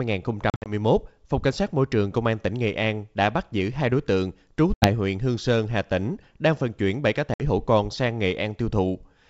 2021, Phòng Cảnh sát Môi trường Công an tỉnh Nghệ An đã bắt giữ hai đối tượng trú huyện Hương Sơn, Hà Tĩnh, đang vận chuyển 7 cá thể hổ con sang Nghệ An tiêu thụ.